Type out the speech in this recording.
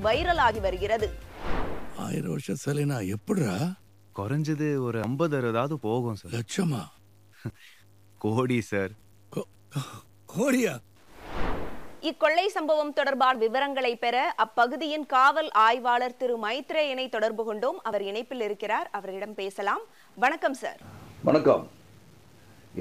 வைரலாகி வருகிறது ஆயிரம் வருஷம் குறைஞ்சது ஒரு ஐம்பது அறுபதாவது போகும் சார் லட்சமா கோடி சார் கோரியா இக்கொள்ளை சம்பவம் தொடர்பான விவரங்களை பெற அப்பகுதியின் காவல் ஆய்வாளர் திரு மைத்ரேயனை தொடர்பு கொண்டோம் அவர் இணைப்பில் இருக்கிறார் அவரிடம் பேசலாம் வணக்கம் சார் வணக்கம்